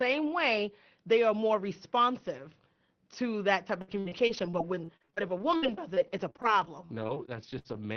same way, they are more responsive to that type of communication. But when but if a woman does it, it's a problem. No, that's just a